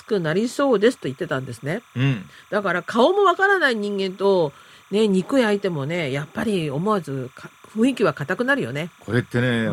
くなりそうですと言ってたんですね。うん、だから顔もわからない人間と、ね、肉焼いてもね、やっぱり思わず雰囲気は硬くなるよね。これってね、う